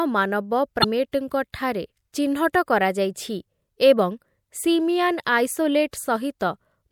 ଅଣମାନବ ପ୍ରାଇମେଟ୍‌ଙ୍କ ଠାରେ ଚିହ୍ନଟ କରାଯାଇଛି, ଏବଂ ସିମିଆନ୍ ଆଇସୋଲେଟ୍‌ ସହିତ